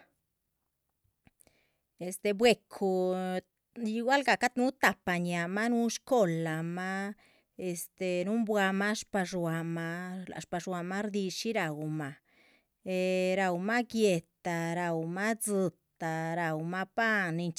Bwehcu nahpa tahpa ñaa’ma nuu llibaa’n ma riumbwa’ ballu’n ma rudi’hi guelrahw rahwma guehta rahwma dzihta rahwma garaa